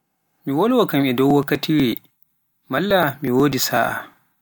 Mi walwa kam e dow wakkatire malla mo wodi sa'a.